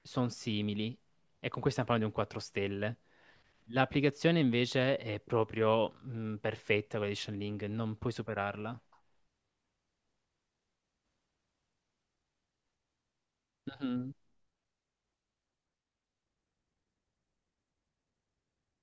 sono simili, e con questo stiamo parlando di un 4 stelle. L'applicazione invece è proprio mh, perfetta, quella di Shenling, non puoi superarla. Mhm.